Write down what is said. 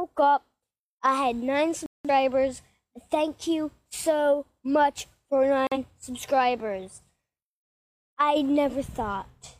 up, I had 9 subscribers. Thank you so much for 9 subscribers. I never thought